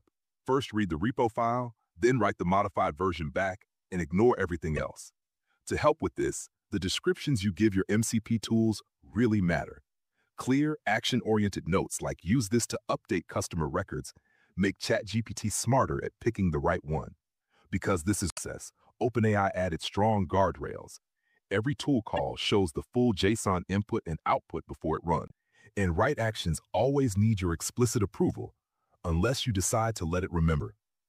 First read the repo file, then write the modified version back, and ignore everything else. To help with this, the descriptions you give your MCP tools really matter. Clear, action-oriented notes like use this to update customer records make ChatGPT smarter at picking the right one. Because this is access, OpenAI added strong guardrails. Every tool call shows the full JSON input and output before it runs, and write actions always need your explicit approval, unless you decide to let it remember.